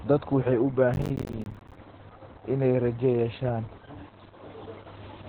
Dadku waxay u baahnaayeen inay rajo yeeshaan.